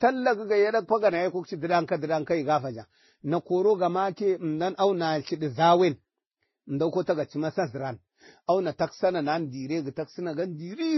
talla gigayau, edak pagana yaykukci dedaenka dudanka ai gava da na koro ka make emdan awu natludu zawai emdan kotaci gama gasaziran awuna taksan nadi re gi taksina gandi